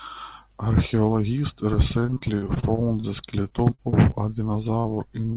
Archaeologists recently found the skeleton of a dinosaur in